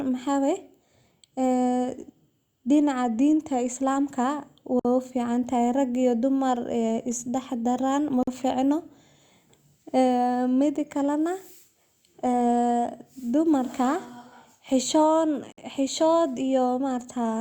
wax-soo-saar cusub iyo waxyeellada deegaanka. Warshadaha qashinka ma aha oo keliya kuwo deegaanku ka faa’iido, balse sidoo kale waa fursad weyn oo shaqo abuur ah, gaar ahaan dhalinyarada iyo haweenka, iyadoo laga abuuro silsilad dhaqaale oo u dhexeysa ururinta, kala-soocidda,